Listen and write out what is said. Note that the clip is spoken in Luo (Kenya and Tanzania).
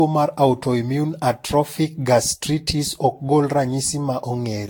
mar autoimmune atrophic gastritis okgol ranyisi maong`ere.